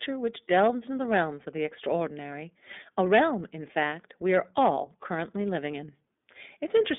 which delves into the realms of the extraordinary, a realm, in fact, we are all currently living in. It's interesting